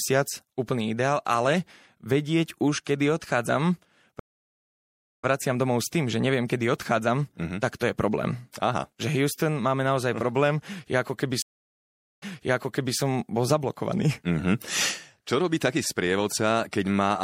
mesiac, úplný ideál, ale vedieť už, kedy odchádzam, vraciam domov s tým, že neviem, kedy odchádzam, uh-huh. tak to je problém. Aha. Že Houston máme naozaj problém, je ako keby som bol zablokovaný. Uh-huh. Čo robí taký sprievodca, keď má